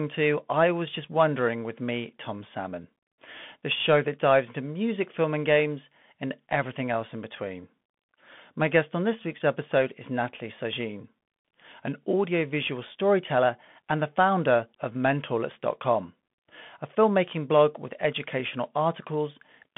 to I Was Just Wondering with me, Tom Salmon, the show that dives into music, film, and games, and everything else in between. My guest on this week's episode is Nathalie Sejean, an audiovisual storyteller and the founder of Mentorless.com, a filmmaking blog with educational articles,